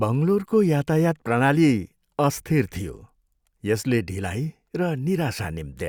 बङ्गलोरको यातायात प्रणाली अस्थिर थियो, यसले ढिलाइ र निराशा निम्त्यायो।